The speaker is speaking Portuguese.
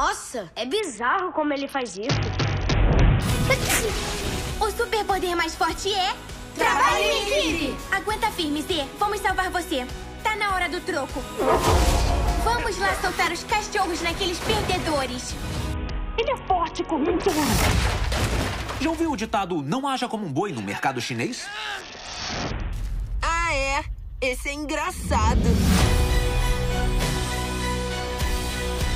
Nossa, é bizarro como ele faz isso. O superpoder mais forte é... Trabalho em equipe! Aguenta firme, Z. Vamos salvar você. Tá na hora do troco. Vamos lá soltar os cachorros naqueles perdedores. Ele é forte como um touro. Já ouviu o ditado não haja como um boi no mercado chinês? Ah, é. Esse é engraçado.